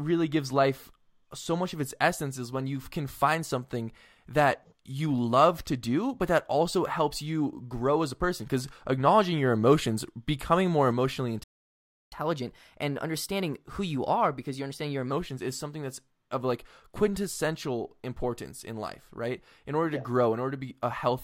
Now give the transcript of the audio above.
really gives life so much of its essence is when you can find something that you love to do, but that also helps you grow as a person because acknowledging your emotions, becoming more emotionally intelligent, and understanding who you are because you are understanding your emotions is something that's of like quintessential importance in life, right? In order to yeah. grow, in order to be a healthier,